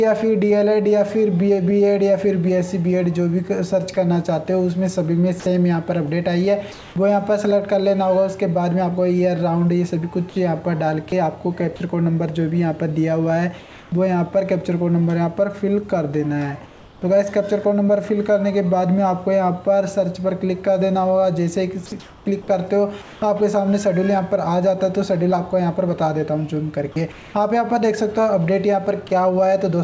या फिर डी या फिर बी बी या फिर बी एस जो भी सर्च करना चाहते हो उसमें सभी में सेम यहाँ पर अपडेट आई है वो यहाँ पर सेलेक्ट कर लेना होगा उसके बाद में आपको ईयर राउंड ये सभी कुछ यहाँ पर डाल के आपको कैप्चर कोड नंबर जो भी यहाँ पर दिया हुआ है वो यहाँ पर कैप्चर कोड कोड नंबर यहाँ पर फिल कर देना है तो guys captcha code number fill करने के बाद में आपको यहाँ पर सर्च पर क्लिक कर देना होगा जैसे क्लिक करते हो आपके सामने शेड्यूल यहाँ पर आ जाता है तो शेड्यूल आपको यहाँ पर बता देता हूँ जूम करके आप यहाँ पर देख सकते हो अपडेट यहाँ पर क्या हुआ है तो